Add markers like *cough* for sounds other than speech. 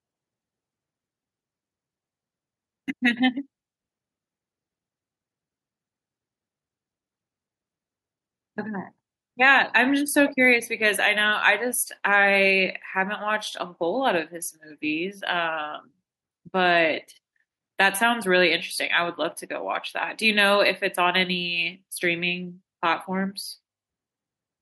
*laughs* okay. Yeah, I'm just so curious because I know I just I haven't watched a whole lot of his movies. Um, but That sounds really interesting. I would love to go watch that. Do you know if it's on any streaming platforms?